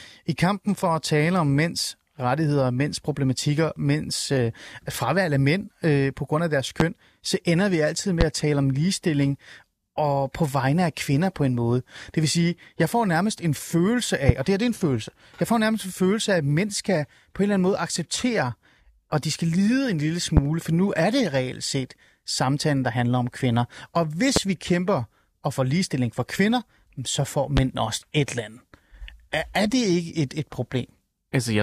i kampen for at tale om mænds rettigheder, mænds problematikker, mænds øh, fravalg af mænd øh, på grund af deres køn, så ender vi altid med at tale om ligestilling og på vegne af kvinder på en måde. Det vil sige, jeg får nærmest en følelse af, og det her det er en følelse, jeg får nærmest en følelse af, at mænd skal på en eller anden måde acceptere, og de skal lide en lille smule, for nu er det reelt set samtalen, der handler om kvinder. Og hvis vi kæmper og får ligestilling for kvinder, så får mænd også et eller andet. Er, er det ikke et, et problem? Altså, jeg